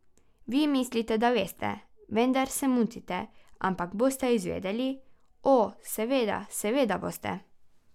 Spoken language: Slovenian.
Vi mislite, da veste, vendar se motite, ampak boste izvedeli, o, seveda, seveda boste.